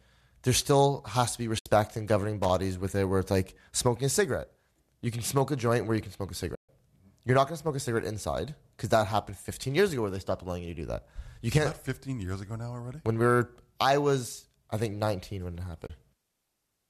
there still has to be respect in governing bodies with it where it's like smoking a cigarette. You can smoke a joint where you can smoke a cigarette. You're not going to smoke a cigarette inside because that happened 15 years ago where they stopped allowing you to do that. You can't. That 15 years ago now already? When we were, I was, I think 19 when it happened.